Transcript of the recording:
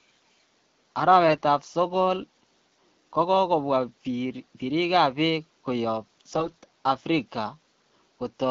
Arawet ap sogol 7: Kogopwa pirik ap peg koyop south africa kotoret